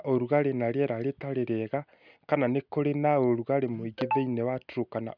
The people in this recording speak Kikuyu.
ũrugarĩ na rĩera rĩtarĩ rĩega kana nĩ kũrĩ na ũrugarĩ mũingĩ thĩinĩ wa Turkana